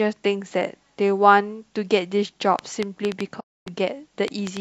thinks that they want to get this job simply because get the easy